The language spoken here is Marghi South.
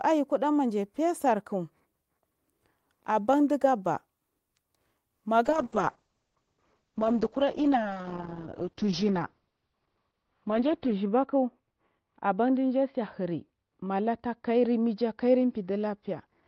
aiykuda majafesaryik abban digaba magaba a madukun in thudluna maja thud lubaki abadija tsani hiri latuk yi mi ijukai fii dilabfeya